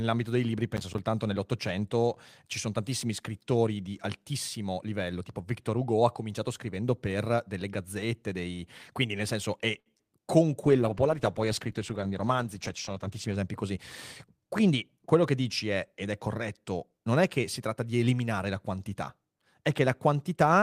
nell'ambito dei libri penso soltanto nell'Ottocento ci sono tantissimi scrittori di altissimo livello, tipo Victor Hugo ha cominciato scrivendo per delle gazzette, dei... quindi nel senso è con quella popolarità poi ha scritto i suoi grandi romanzi, cioè ci sono tantissimi esempi così. Quindi quello che dici è, ed è corretto, non è che si tratta di eliminare la quantità, è che la quantità